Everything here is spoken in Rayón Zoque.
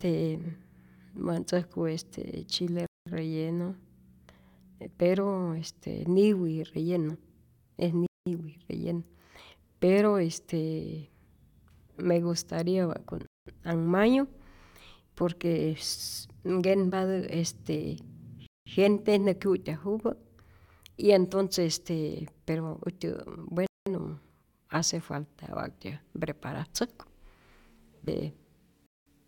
este, wa' ntzäjku este, chile relleno, pero este niwi relleno es niwi relleno, pero este me gustaria wa'kun anhmayu por que nkenpatät este gente nä kyu'tyajupä y entonce este pero äjtyä bueno hace falta wa'ktyä mpreparatzäjku, de